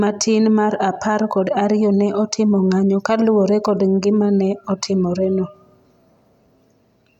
matin mar apar kod ariyo ne otimo ng'anyo kaluwore kod gimane otimoreno,